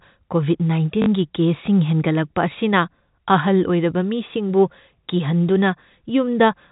ꯀꯣꯕꯤꯗ ꯅꯥꯢꯟꯇꯤꯟꯒꯤ ꯀꯦꯁꯁꯤꯡ ꯍꯦꯟꯒꯠꯂꯛꯄ ꯑꯁꯤꯅ ꯑꯍꯜ ꯑꯣꯏꯔꯕ ꯃꯤꯁꯤꯡꯕꯨ ꯀꯤꯍꯟꯗꯨꯅ ꯌꯨꯝꯗ